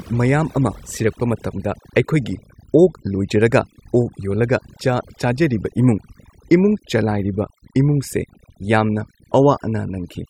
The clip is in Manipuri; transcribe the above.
ꯃꯌꯥꯝ ꯑꯃ ꯁꯤꯔꯛꯄ ꯃꯇꯝꯗ ꯑꯩꯈꯣꯏꯒꯤ ꯑꯣꯛ ꯂꯣꯏꯖꯔꯒ ꯑꯣꯛ ꯌꯣꯜꯂꯒ ꯆꯥ ꯆꯥꯖꯔꯤꯕ ꯏꯃꯨꯡ ꯏꯃꯨꯡ ꯆꯂꯥꯏꯔꯤꯕ ꯏꯃꯨꯡꯁꯦ ꯌꯥꯝꯅ ꯑꯋꯥ ꯑꯅꯥ ꯅꯪꯈꯤ꯫